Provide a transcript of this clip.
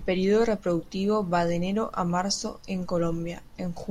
período reproductivo va de enero a marzo en Colombia, en junio